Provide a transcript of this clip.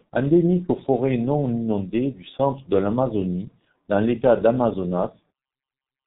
Endémique aux forêts non-inondées du centre de l'Amazonie, dans l'État d'Amazonas, vers